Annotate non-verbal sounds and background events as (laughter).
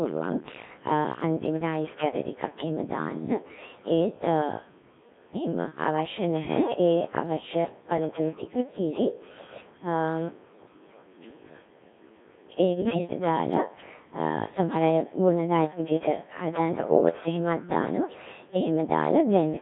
පුළුවන් (hesitation) අන්තිමට අයිස් කැට ටිකක් එහෙම දාන්න. ඒත් (hesitation) එහෙම අවශ්‍ය නැහැ. ඒ අවශ්‍ය පළතුරු ටික, කිරි (hesitation) ඒ විදිහට දාල (hesitation) සමහර අය ගුණදායක විදිහට හදන්න ඕට්ස් එහෙමත් දානවා. එහෙම දාල, බ්ලෙන්ඩ්